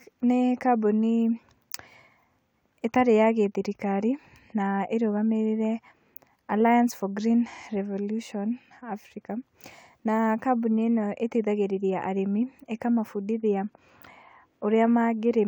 nĩ kambũni ĩtarĩ ya gĩthirikari, na ĩrũgamĩrĩire Alliance for Green Revolution Africa, na kambũni ĩno ĩteithagĩrĩria arĩmi, ĩkamabundithia ũrĩa mangĩrĩma,